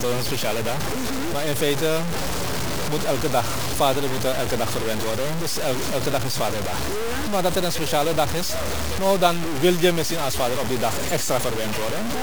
tot een speciale dag. Mhm. Maar in feite moet elke dag, vaderen moeten elke dag verwend worden. Dus elke dag is vaderdag. Maar dat er een speciale dag is, nou, dan wil je misschien als vader op die dag extra verwend worden.